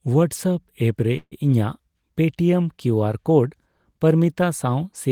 WhatsApp app ᱨᱮ ᱤᱧᱟ.ᱜ Paytm QR code ᱯᱚᱨᱢᱤᱛᱟ ᱥᱟᱣ